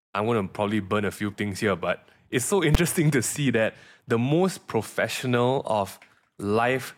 I'm gonna probably burn a few things here, but it's so interesting to see that the most professional of life